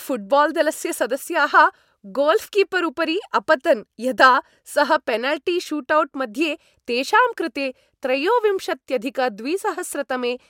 दलस्य सदस्याः गोल्कीपर् उपरि अपतन् यदा सः पेनल्टी शूट्औट् मध्ये तेषां कृते त्रयोविंशत्यधिकद्विसहस्रतमे